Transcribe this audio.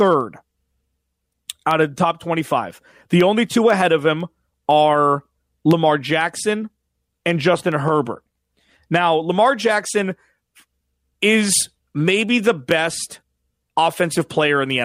third out of the top 25. The only two ahead of him are Lamar Jackson and Justin Herbert. Now, Lamar Jackson is maybe the best offensive player in the